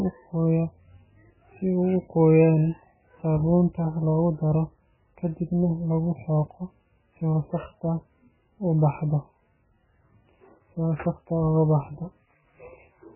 si uu u qoyaan, saabuunta loogu daro, ka dibna lagu xoqo si wasakhda uga baxdo.